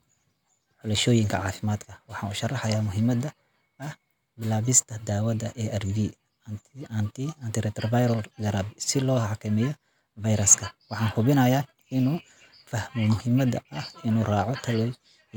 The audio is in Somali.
HIV.